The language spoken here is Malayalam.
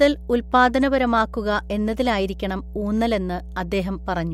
ഉൽപാദനപരമാക്കുക എന്നതിലായിരിക്കണം ഊന്നലെന്ന് അദ്ദേഹം പറഞ്ഞു.